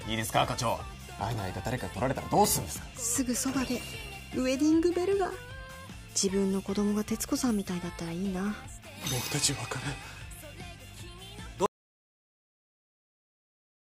いいですか課長会えない間誰か取られたらどうするんですかすぐそばでウェディングベルが自分の子供が徹子さんみたいだったらいいな僕たち別れド